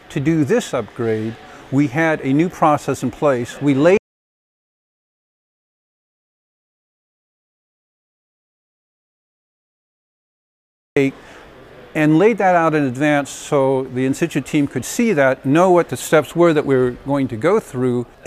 to do this upgrade, we had a new process in place. We laid take and laid that out in advance so the Insitu team could see that, know what the steps were that we were going to go through,